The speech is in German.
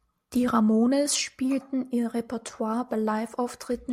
Die Ramones spielten ihr Repertoire bei Live-Auftritten